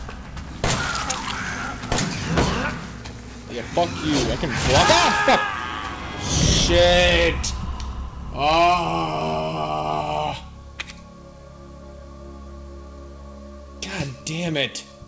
Yeah, fuck you. I can block. Ah, fuck. Shit. Oh. damn it.